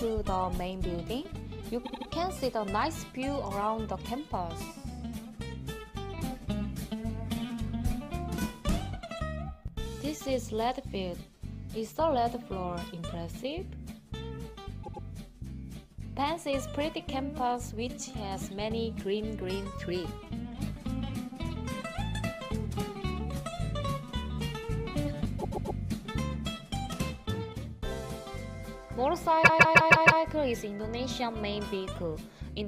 to the main building, you can see the nice view around the campus. This is field. Is the red floor impressive? is pretty campus which has many green green trees. Motorcycle is Indonesian main vehicle. In